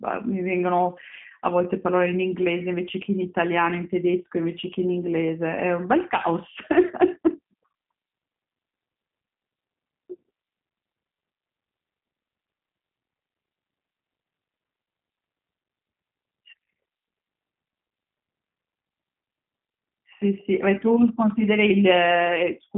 ma mi vengono a volte parole in inglese invece che in italiano, in tedesco invece che in inglese, è un bel caos. Sì, sì, ma tu consideri il, eh, scusa,